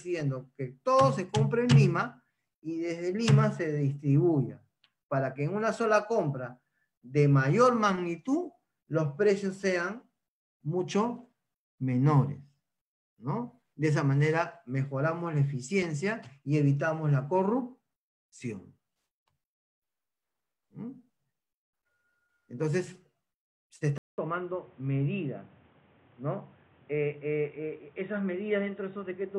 decidiendo que todo se compre en Lima y desde Lima se distribuya, para que en una sola compra de mayor magnitud los precios sean mucho menores, De esa manera mejoramos la eficiencia y evitamos la corrupción. Entonces, se están tomando medidas, ¿no? Eh, eh, eh, esas medidas dentro de esos decretos